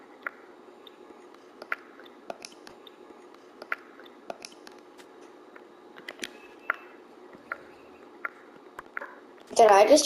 Did I just